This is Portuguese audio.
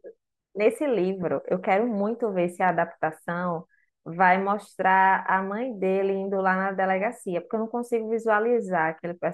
Nesse livro, eu quero muito ver se a adaptação vai mostrar a mãe dele indo lá na delegacia, porque eu não consigo visualizar aquele